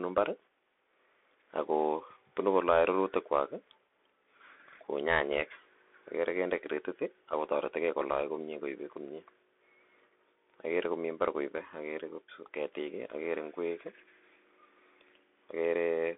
imbar akobunu koloe rurutikwak kou nyanyek okere konde gradit okotoretige koloe komye koipee komyee okere komi imbar okere kabisa ketik ii okere inkwek ii okere